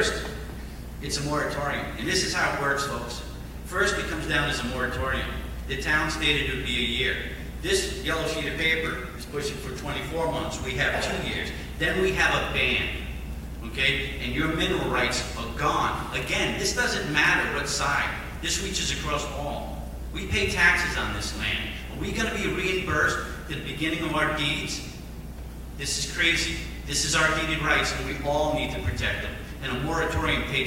it's a moratorium. And this is how it works, folks. First, it comes down as a moratorium. The town stated it would be a year. This yellow sheet of paper is pushing for 24 months. We have two years. Then we have a ban okay? And your mineral rights are gone. Again, this doesn't matter what side. This reaches across all. We pay taxes on this land. Are we going to be reimbursed at the beginning of our deeds? This is crazy. This is our deeded rights, and we all need to protect them. And a moratorium takes